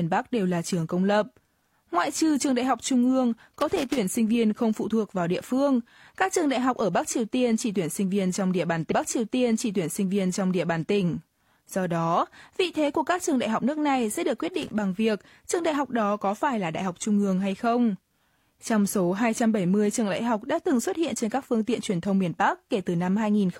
Bắc đều là trường công lập. Ngoại trừ trường đại học trung ương có thể tuyển sinh viên không phụ thuộc vào địa phương, các trường đại học ở Bắc Triều Tiên chỉ tuyển sinh viên trong địa bàn tỉnh. Do đó, vị thế của các trường đại học nước này sẽ được quyết định bằng việc trường đại học đó có phải là đại học trung ương hay không. Trong số 270 trường đại học đã từng xuất hiện trên các phương tiện truyền thông miền Bắc kể từ năm